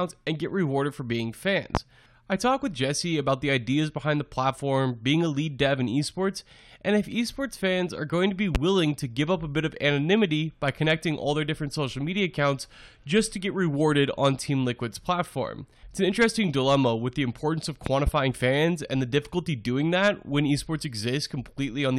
and get rewarded for being fans. I talk with Jesse about the ideas behind the platform, being a lead dev in esports, and if esports fans are going to be willing to give up a bit of anonymity by connecting all their different social media accounts just to get rewarded on Team Liquid's platform. It's an interesting dilemma with the importance of quantifying fans and the difficulty doing that when esports exists completely on